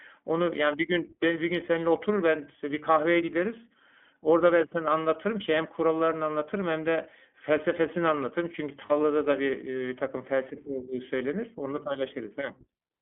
Onu yani bir gün ben bir gün seninle oturur ben bir kahveye gideriz. Orada ben sana anlatırım şey hem kurallarını anlatırım hem de felsefesini anlatırım. Çünkü tavlada da bir e, takım felsefe olduğu söylenir. Onu paylaşırız. He.